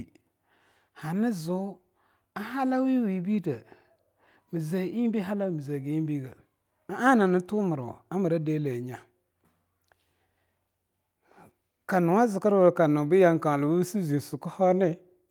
hana ziu ahalawa wibide mze eing a halawawibei mzege eingbeige a ana ntumrou a mra deleh nya kanuwa zkrwura kano byan kaula bsis sukahonin,